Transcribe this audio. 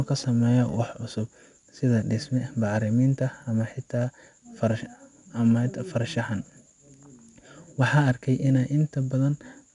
kasumeyo wax cusub sidha bacriminta ,dhismaha guriga iyo maxan arkey ini inta badan